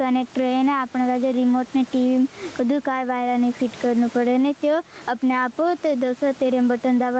कनेक रहे। ने आपनो गाज़े रिमोट ने टीवी में कदू काई बायरा ने फिट करने पड़े। ने चू अपने आपो तो दोसर तेरें बटन दबड़